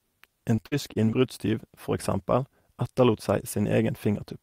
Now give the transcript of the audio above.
En tysk innbruddstyv, for eksempel, etterlot seg sin egen fingertupp.